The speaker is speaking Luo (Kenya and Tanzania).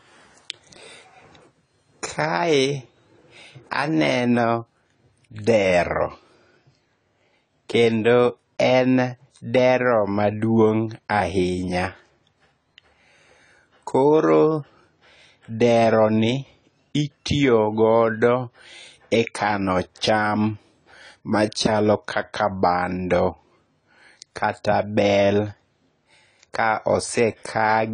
Kae aneno dero. Kendo en dero maduong' ahinya. Koro dero ni itiyoogodo e kano cham machalo kaka bando kata bel ka ose kagi